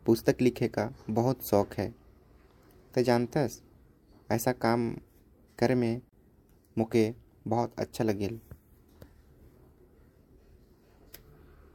पुस्तक लिखे के बहुत शौक हवे। ते जानथस ऐसा काम करे में मोके बहुत अच्छा लगेल ऐ।